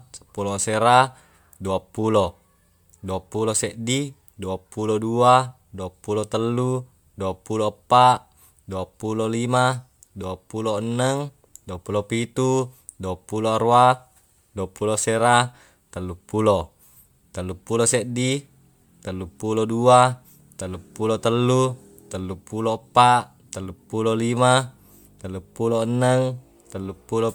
seppulo asera duappulo duappulo seddi duappulo dua duappulo tellu duappulo eppa duappulo lima duappulo enneng duappulo pitu duappulo aruwa duappulo asera telluppulo. Telluppulo seddi telluppulo dua telluppulo tellu telluppulo eppa telluppulo lima telluppulo enneng telluppulo